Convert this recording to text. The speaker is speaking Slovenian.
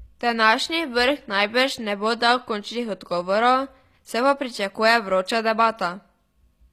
Današnji vrh najbrž ne bo dal končnih odgovorov, se pa pričakuje vroča debata.